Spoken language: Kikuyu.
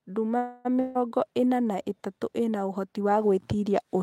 Nduma 43(mĩrongo ĩna na ithatũ) ĩna ũhoti wa gwĩtiria ũhiũhu.